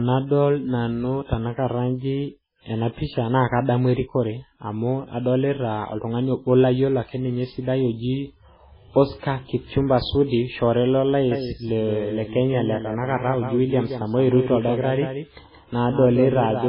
tenadol nanu tanakata iji enapisha, na kadamu erikore amu adolita oltung'ani obo layiolo ake esidai oji Oscar Kipchumba Sudi, shore lo lais le Kenya le tanakata oji William Samoei Ruto oldakitari, nadolita ajo